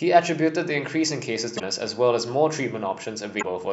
he attributed the increase in cases to awareness as well as more treatment options available for